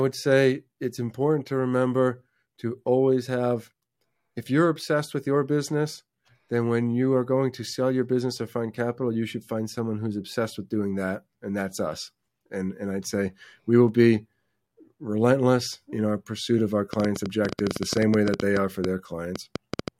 would say it's important to remember to always have, if you're obsessed with your business, then when you are going to sell your business or find capital, you should find someone who's obsessed with doing that, and that's us. And and I'd say we will be relentless in our pursuit of our clients' objectives, the same way that they are for their clients.